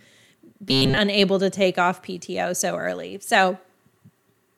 being unable to take off PTO so early. So,